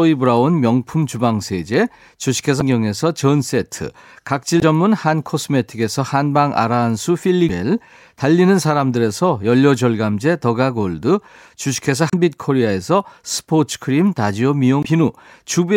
소이브라운 명품 주방세제, 주식회사 홍진경에서 전세트, 각질 전문 한코스메틱에서 한방 아라한수 필링젤, 달리는 사람들에서 연료절감제 더가골드, 주식회사 한빛코리아에서 스포츠크림 다지오 미용 비누, 주베